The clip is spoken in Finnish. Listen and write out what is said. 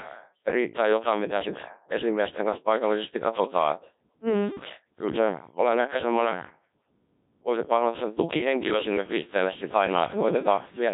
riittää jotain, mitä sitten esimiesten kanssa paikallisesti katsotaan. Et, mm. Kyllä se, olen ehkä semmoinen voisi jopa sanoa, että tukihenkilö sinne pisteelle sit aina, että mm. koitetaan viedä